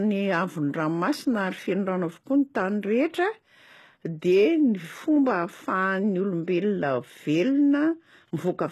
ny haavon'ny ranomasina ary feno rano avokoa ny tany rehetra de ny fomba ahafahan'ny olombelona velona- mivoaka